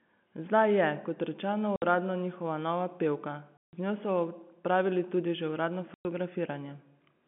Zdaj je, kot rečeno, uradno njihova nova pevka, z njo so opravili tudi že uradno fotografiranje.